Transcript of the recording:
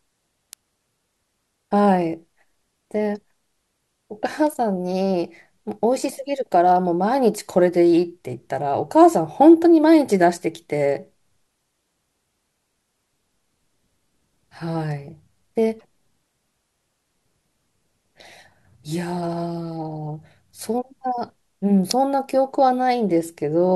はい。で、お母さんに、美味しすぎるから、もう毎日これでいいって言ったら、お母さん本当に毎日出してきて、はい。いやー、そんな、うん、そんな記憶はないんですけ